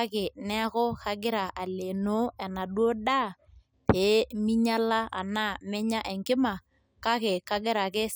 kake neaku kagira aleenoo enaduo daa peeminyala arashu peemenya enkima ,kake kagira ake